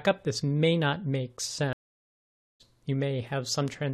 backup, this may not make sense you may have some